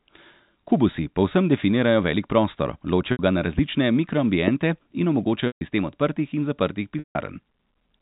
Kubusi povsem definirajo velik prostor, ločijo ga na različne mikroambiente in omogočajo sistem odprtih in zaprtih pisarn.